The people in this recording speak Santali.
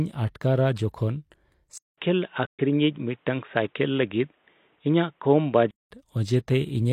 ᱟᱴᱠᱟᱨᱟ ᱡᱚᱠᱷᱚᱱ ᱥᱟᱭᱞᱮᱠ ᱟᱹᱠᱷᱨᱤᱧᱤᱡ ᱢᱤᱫᱴᱟᱝ ᱥᱟᱭᱠᱮᱞ ᱞᱟᱹᱜᱤᱫ ᱤᱧᱟᱹᱜ ᱠᱚᱢ ᱵᱟᱡᱮᱴ ᱚᱡᱮᱛᱮ ᱤᱧᱮ